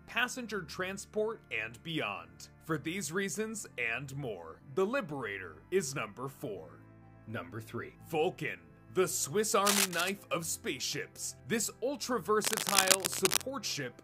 passenger transport, and beyond. For these reasons and more, the Liberator is number 4. Number 3. Vulcan the Swiss Army Knife of Spaceships. This ultra versatile support ship